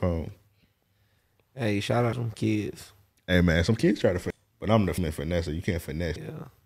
phone? Hey, shout out some kids. Hey man, some kids tried to finesse But I'm the ultimate finesser. You can't finesse Yeah.